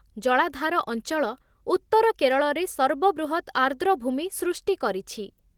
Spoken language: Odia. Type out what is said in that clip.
ପୃଷ୍ଠ-ଜଳାଧାର ଅଞ୍ଚଳ ଉତ୍ତର କେରଳରେ ସର୍ବବୃହତ୍ ଆର୍ଦ୍ରଭୂମି ସୃଷ୍ଟି କରିଛି ।